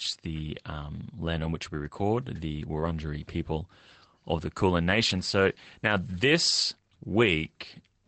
the um, land on which we record, the Wurundjeri people of the Kulin Nation. So now, this week